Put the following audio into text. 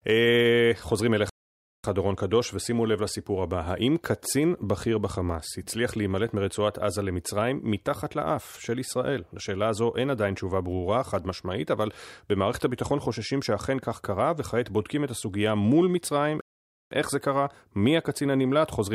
אה, חוזרים אליך, דורון קדוש, ושימו לב לסיפור הבא. האם קצין בכיר בחמאס הצליח להימלט מרצועת עזה למצרים מתחת לאף של ישראל? לשאלה הזו אין עדיין תשובה ברורה, חד משמעית, אבל במערכת הביטחון חוששים שאכן כך קרה, וכעת בודקים את הסוגיה מול מצרים, איך זה קרה, מי הקצין הנמלט. חוזרים